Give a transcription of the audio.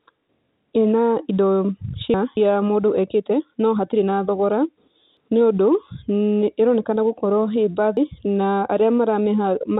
ĩna indo cigana iria mũndũ ekĩte, no hatirĩ na thogora, nĩ ũndũ, nĩ ĩaronekana gũkorwo he birthday, na arĩa maramĩha,